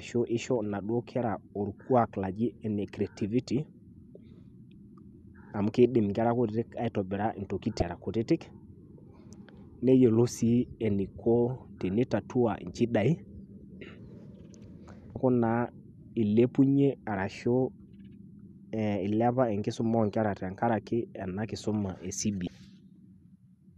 ashu inkera orkwak loji ole creativity amu kidim inkera kutitik aitobira intokitin era kutitik neyiolou sii eniko pitatua inchidai naaku naa ilpunyie arashu ilepua enkisuma oonkera tenkaraki ena kisuma e cbc.